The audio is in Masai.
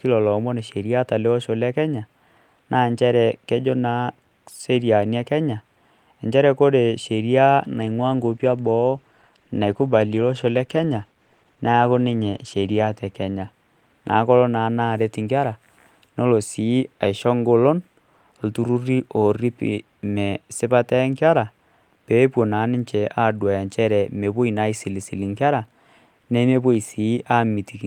lelo omon sheria tele osho le kenya inchere kejo naa isheriani e kenya inchere ore sheria naing'ua inkuapi eboo naikubali ele osho le kenya naa kelo aauku sheria te kenya na lelo naa aret inkera nelo aisho engolon intururi ooorip ina sipata ee nkera peepuo naa duaya inkera mepuoi aaisilisil inkera nemepuoi naa amitiki